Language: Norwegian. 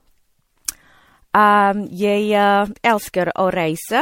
Jeg elsker å reise.